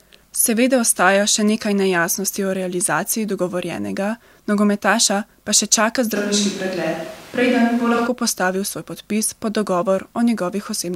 Seveda ostaja še nekaj nejasnosti o realizaciji dogovorjenega, nogometaša pa še čaka zdravniški pregled, preden bo lahko postavil svoj podpis pod dogovor o njegovih osebnih